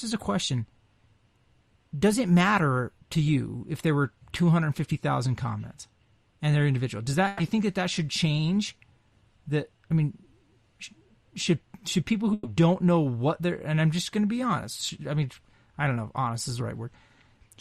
as a question: Does it matter to you if there were 250,000 comments? and they're individual. Does that do you think that that should change? That I mean, should should people who don't know what they're and I'm just going to be honest. Should, I mean, I don't know. Honest is the right word.